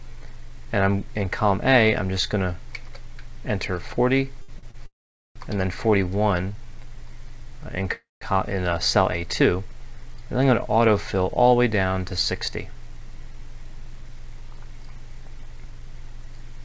and I'm in column A I'm just going to enter 40 and then 41 uh, in, in uh, cell A2 and I'm going to autofill all the way down to 60.